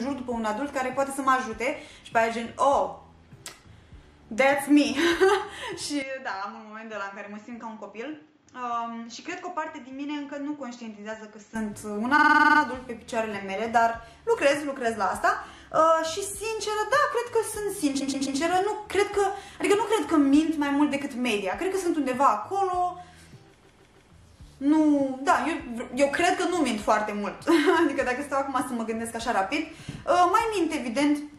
jur după un adult care poate să mă ajute și pe aia gen, oh, that's me. și uh, da, am un moment de la în care mă simt ca un copil. Um, și cred că o parte din mine încă nu conștientizează că sunt uh, un adult pe picioarele mele, dar lucrez, lucrez la asta. Uh, și sinceră, da, cred că sunt sinceră, nu cred că, adică nu cred că mint mai mult decât media, cred că sunt undeva acolo, uh, nu, da, eu, eu cred că nu mint foarte mult. adică dacă stau acum să mă gândesc așa rapid, uh, mai mint, evident,